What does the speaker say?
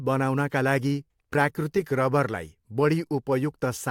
बनाउनका लागि प्राकृतिक रबरलाई बढी उपयुक्त